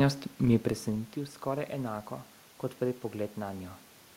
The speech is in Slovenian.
me je presenetil skoraj enako kot prej pogled nanjo.